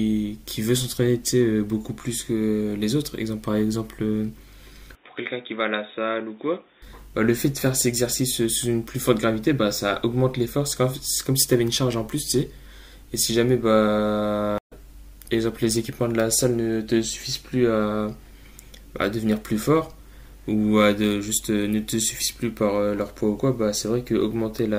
qui veut s'entraîner, tu sais, euh, beaucoup plus que les autres. Exemple, par exemple, euh, pour quelqu'un qui va à la salle ou quoi, bah, le fait de faire ces exercices euh, sous une plus forte gravité, bah, ça augmente l'effort. C'est comme, c'est comme si tu avais une charge en plus, tu sais. Et si jamais, bah, exemple, les équipements de la salle ne te suffisent plus à à devenir plus fort ou à de, juste euh, ne te suffisent plus par euh, leur poids ou quoi, bah, c'est vrai que augmenter